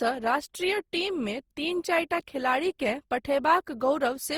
राष्ट्रीय टीममे तीन चारिटा खेलाड़ीकेँ पठयबाक गौरव